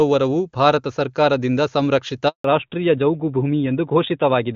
ಸರೋವರವು ಭಾರತ ಸರ್ಕಾರದಿಂದ ಸಂರಕ್ಷಿತ ರಾಷ್ಟ್ರೀಯ ಜೌಗುಭೂಮಿ ಎಂದು ಘೋಷಿತವಾಗಿದೆ.